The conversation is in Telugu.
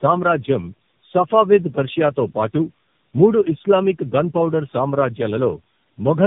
సామ్రాజ్యం, సఫావిద్ పర్షియాతో పాటు మూడు ఇస్లామిక్ గన్పౌడర్ సామ్రాజ్యాలలో మొఘల్